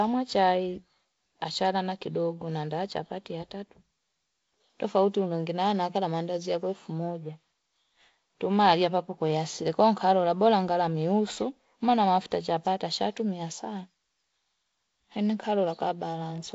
Tukamwa chai achala nakidogu na nda achapati ya tatu. Tufa uti unungina na akala mandazi ya elfu moja. Tumari ya papo kwa yasi. Lekon karura bola ngala miusu, mana mafuta achapata. Shatu miasa. Hini karura kwa balansu